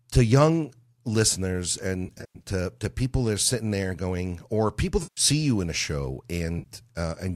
to young listeners and and to, to people that are sitting there going or people see you in a show and uh, and